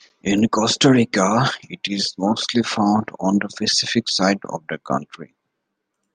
In Costa Rica, it is mostly found on the Pacific side of the country.